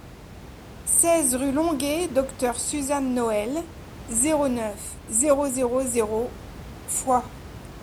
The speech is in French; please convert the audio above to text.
seize rue Longué Docteur Suzanne Noël, zéro neuf, zéro zéro zéro Foix